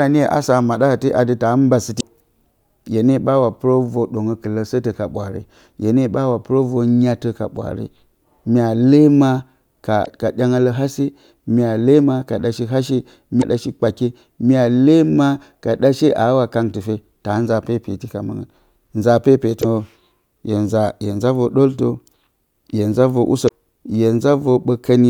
niyə asə a maɗa a dɨ ta mbasɨtɨ hye nə ɓa wa pɨrə və ɗəngə kɨləsətə ka ɓwaare lye ne ɓa we pɨrə vər nyatə ka ɓwaare myea le ma ka ka ɗyanga lə hase myea le ma ka ɗashi hashe ɗashi kpake nya le ma ka ɗashe a we kang təfe a nza pepeti ka mangɨn nza pepetənə hye nza hye nza vər ɗltə, hye nza vər usəkətə, hye nza vər ɓə kənitə,